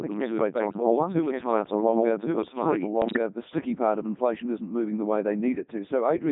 at the Reserve Bank? Well, one, the cash rate's on hold. Two, it's higher for longer because three, the sticky part of inflation isn't moving the way they need it to. So, Adrian